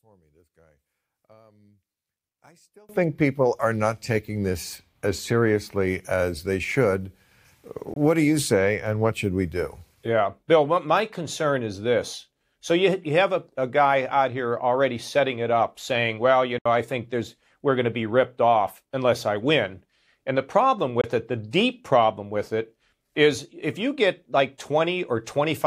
for me, this guy. Um, I still think people are not taking this as seriously as they should. What do you say, and what should we do? Yeah. Bill, my concern is this so you, you have a, a guy out here already setting it up, saying, well, you know, I think there's we're going to be ripped off unless I win. And the problem with it, the deep problem with it, is if you get like 20 or